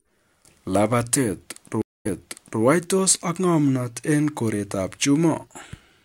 Lapatet:rwaitos ak ngomnot eng koret ap chumo